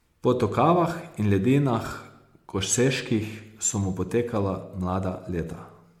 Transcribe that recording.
Po tokavah in ledinah koseških so mu potekala mlada leta.